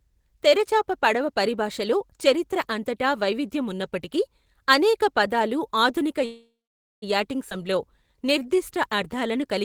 తెరచాప పడవ పరిభాషలో చరిత్ర అంతటా వైవిధ్యం ఉన్నప్పటికీ, అనేక పదాలు ఆధునిక యాటింగ్ సందర్భంలో నిర్దిష్ట అర్థాలను